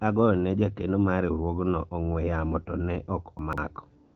agoyo ne jakeno mar riwuogno ong'wen yamo to ne ok omako